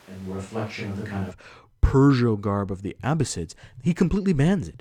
and reflection of the kind of Persian garb of the Abbasids. He completely bans it.